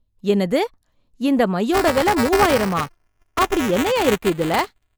என்னது! இந்த மையோட விலை மூவாயிரமா! அப்படி என்னய்யா இருக்கு இதுல?!